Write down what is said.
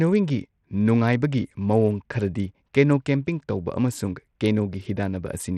ꯀꯦꯅꯣꯌꯤꯡꯒꯤ ꯅꯨꯡꯉꯥꯏꯕꯒꯤ ꯃꯑꯣꯡ ꯈꯔꯗꯤ ꯀꯦꯅꯣ ꯀꯦꯝꯄꯤꯡ ꯇꯧꯕ ꯑꯃꯁꯨꯡ ꯀꯦꯅꯣꯒꯤ ꯍꯤꯗꯥꯟꯅꯕ ꯑꯁꯤꯅꯤ꯫